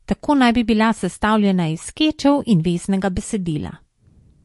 Tako naj bi bila sestavljena iz skečev in veznega besedila.